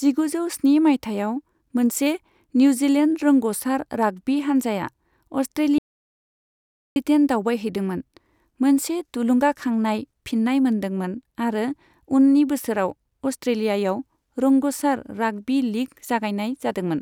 जिगुजौ स्नि मायथायाव, मोनसे निउजिलेन्ड रोंग'सार राग्बी हानजाया अस्ट्रेलिया ब्रिटेन दावबायहैदोंमोन, मोनसे थुलुंगाखांनाय फिन्नाय मोनदोंमोन आरो उन्नि बोसोराव अस्ट्रेलियायाव रोंग'सार राग्बी लीग जागायनाय जादोंमोन।